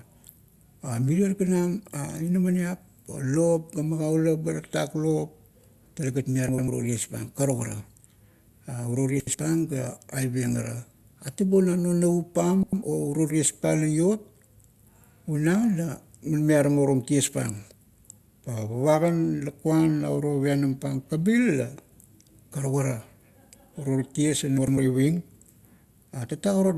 Mirier ganam inaminiap, lop ga magaulap, ga tatak lop, talegat miaramo uroo tiespang. Karukara, uro tiespiang la aipieng ara. Atabo na non navup pam o uro tiespang la iot, una la man miaramo rom tiespiang. Pa pava kan lakuan na uro pianam pang kabil la, karukara, uror ties la nmao iving tatak arot